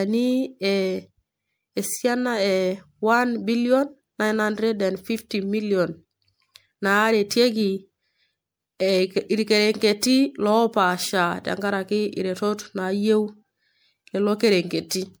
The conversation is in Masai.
e esianna e one billion, nine hundred and fifty million naaretieki ilkerenketi loopasha tenkaraki iretot nayiou Nena kerenketi.